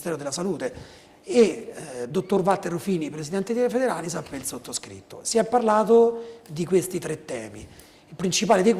della Salute e eh, dottor Walter Ruffini, presidente dei federali, sappe il sottoscritto. Si è parlato di questi tre temi, il principale dei